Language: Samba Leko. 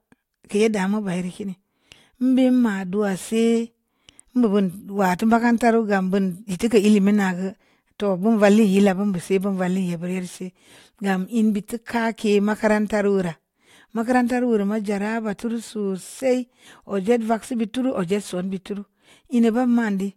k'e'a da mu barii kini mbe ma do'ɔ sii mbuba dua to makaranta reu gan bun ti kə ‘e’ limi na gə too van vale’ yela bum bo se’ vom vali ya bare'r se’ gam mbe tuka ke’ makaranta reu ra makarantu muru ma jara bat turu sosai o jet vaksi butur ojelso'n be’ turu e’ ne'a ba man di